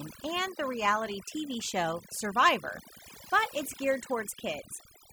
and the reality TV show Survivor, but it's geared towards kids.